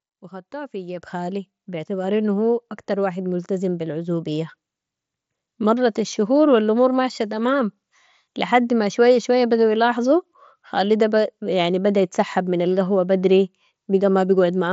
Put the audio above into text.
و ختوها في جيب خالي بعتبار انو هو اكتر واحد ملتزم بالعزوبية. مرت الشهور و الامور ماشة تمام لحدي ما شوية شوية بدوا يلاحظوا خالي ده - يعني بدا يتسحب من القهوة بدري بقى ما بقعد معاهم